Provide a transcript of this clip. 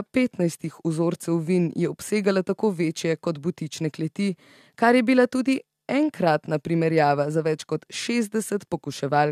petnajstih vzorcev vin je obsegala tako večje kot butične kleti, kar je bila tudi enkratna primerjava za več kot šestdeset pokuševalk